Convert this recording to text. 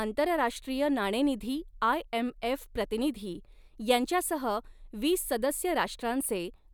आंतरराष्ट्रीय नाणेनिधी आयएमएफ प्रतिनिधी यांच्यासह वीस सदस्य राष्ट्रांचे